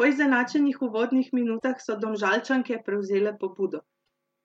Po izenačenih uvodnih minutah so Domžalčanke prevzele pobudo.